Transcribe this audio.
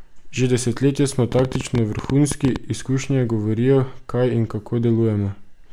Že desetletje smo taktično vrhunski, izkušnje govorijo, kaj in kako delujemo.